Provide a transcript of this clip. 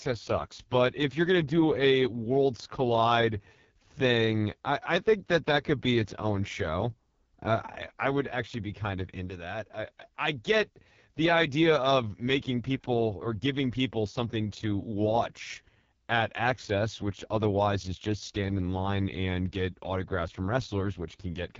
sucks. But if you're gonna do a Worlds Collide thing. I, I think that that could be its own show. Uh, I, I would actually be kind of into that. I, I get the idea of making people or giving people something to watch at Access, which otherwise is just stand in line and get autographs from wrestlers, which can get